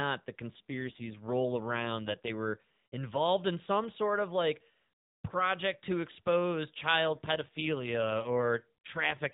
not, the conspiracies roll around that they were involved in some sort of like project to expose child pedophilia or trafficking